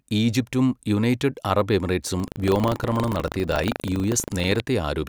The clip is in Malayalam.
ഈജിപ്തും യുണൈറ്റഡ് അറബ് എമിറേറ്റ്സും വ്യോമാക്രമണം നടത്തിയതായി യുഎസ് നേരത്തെ